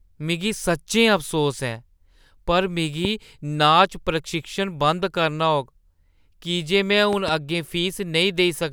मिगी सच्चैं अफसोस ऐ पर मिगी नाच प्रशिक्षण बंद करना होग की जे में हून अग्गें फीस नेईं देई